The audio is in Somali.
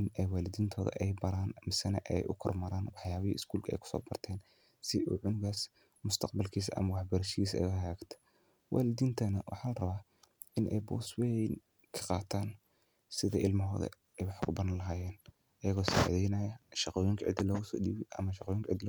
in walidka uu wax baro ilmaha mise wixi lasoo bare ama wax cusub ama wixi ladehe kasoo shaqee